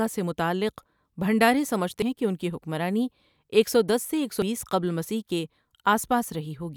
سے متعلق، بھنڈھارے سمجھتے ہیں کہ ان کی حکمرانی ایک سو دس سے ایک سو بیس قبل مسیح کے آس پاس رہی ہوگی۔